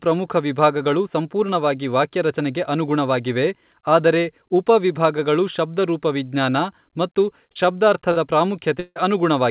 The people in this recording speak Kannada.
ಪ್ರಮುಖ ವಿಭಾಗಗಳು ಸಂಪೂರ್ಣವಾಗಿ ವಾಕ್ಯರಚನೆಗೆ ಅನುಗುಣವಾಗಿವೆ, ಆದರೆ ಉಪ ವಿಭಾಗಗಳು ಶಬ್ದರೂಪವಿಜ್ಞಾನ ಮತ್ತು ಶಬ್ದಾರ್ಥದ ಪ್ರಾಮುಖ್ಯತೆಗೆ ಅನುಗುಣವಾಗಿವೆ.